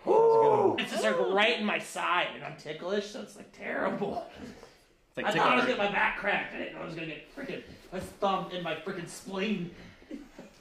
It's just like right in my side, and I'm ticklish, so it's like terrible. It's like I thought I was getting my back cracked. I didn't know I was gonna get freaking my thumb in my freaking spleen.